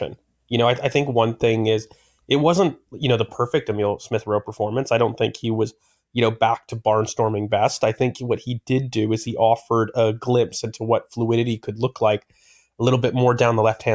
You know, I, I think one thing is it wasn't, you know, the perfect Emil Smith Rowe performance. I don't think he was, you know, back to barnstorming best. I think what he did do is he offered a glimpse into what fluidity could look like a little bit more down the left hand